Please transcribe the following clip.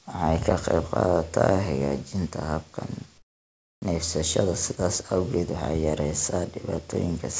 Waxay ka qaybqaadataa hagaajinta habka neefsashada, sidaas awgeed waxay yareysaa dhibaatooyinka